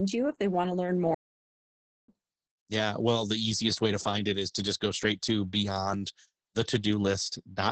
you if they want to learn more Yeah, well, the easiest way to find it is to just go straight to beyond the to do list.com.